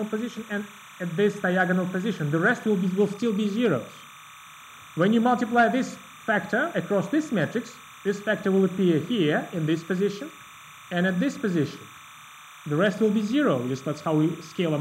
position, and at this diagonal position. The rest will be will still be zeros. When you multiply this factor across this matrix, this factor will appear here in this position and at this position. The rest will be zero, just that's how we scale and